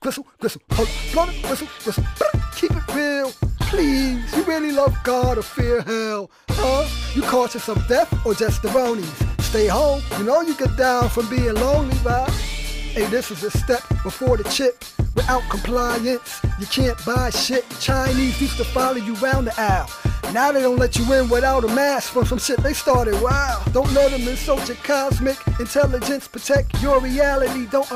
gristle, gristle, hold up, blow the whistle, whistle. Keep it real, please. You really love God or fear hell, huh? You cautious of death or just the bronies? stay home. You know you get down from being lonely, right? Hey, this is a step before the chip. Without compliance, you can't buy shit. Chinese used to follow you round the aisle. Now they don't let you in without a mask from some shit they started. Wow. Don't let them insult your cosmic intelligence. Protect your reality. Don't